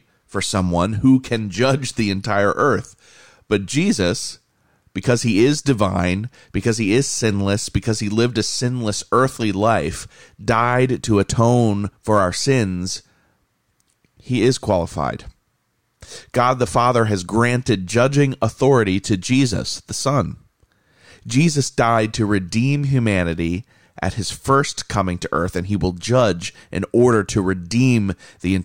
for someone who can judge the entire earth. But Jesus, because he is divine, because he is sinless, because he lived a sinless earthly life, died to atone for our sins, he is qualified. God the Father has granted judging authority to Jesus, the Son. Jesus died to redeem humanity at his first coming to earth, and he will judge in order to redeem the